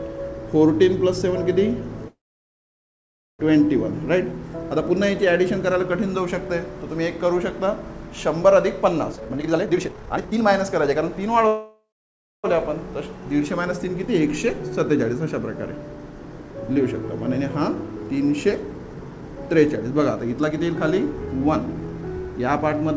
fourteen plus सेवन किती twenty one right आता पुन्हा याची ॲडिशन करायला कठीण जाऊ शकते तर तुम्ही एक करू शकता शंभर अधिक पन्नास म्हणजे किती झाले दीडशे आणि तीन मायनस करायचे कारण तीन वाढवले आपण तर दीडशे मायनस तीन किती एकशे सत्तेचाळीस अशा प्रकारे लिहू शकतो म्हणजे हा तीनशे त्रेचाळीस बघा आता इथला किती येईल खाली वन या पार्टमधला